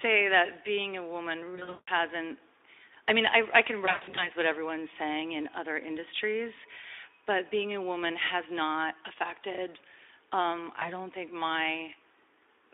say that being a woman really hasn't I mean, I, I can recognize what everyone's saying in other industries, but being a woman has not affected, um, don't think, my